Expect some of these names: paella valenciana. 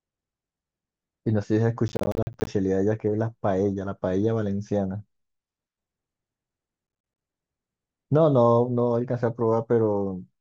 Y no sé si has escuchado la especialidad ya que es la paella, la paella valenciana. No, no, no alcancé a probar, pero